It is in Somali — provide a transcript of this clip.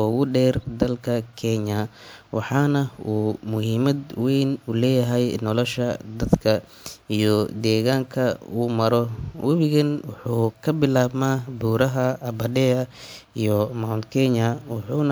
ugu dheer dalka Kenya, waxaana uu muhiimad weyn u leeyahay nolosha dadka iyo deegaanka uu maro. Webigan wuxuu ka bilaabmaa buuraha Aberdare iyo Mount Kenya, wuxuuna